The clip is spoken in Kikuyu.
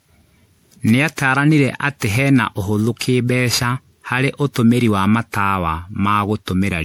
Nĩataranire atĩ hena ũhũthu kĩmbeca harĩ ũtũmĩri wa matawa ma gũtũmĩra